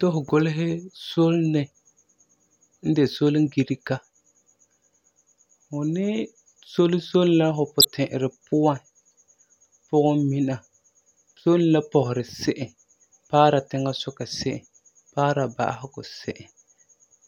fu gulesɛ solene n de solengirega, fu ni solum solene la fu puti'irɛ puan, pugum mina solene la pɔseri se'em, paara tiŋasuka se'em, paara ba'asegɔ se'em, ti